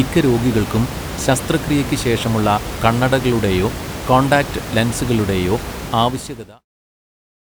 മിക്ക രോഗികൾക്കും ശസ്ത്രക്രിയയ്ക്ക് ശേഷമുള്ള കണ്ണടകളുടെയോ കോൺടാക്റ്റ് ലെൻസുകളുടെയോ ആവശ്യകത ഇല്ലാതാക്കുന്നു.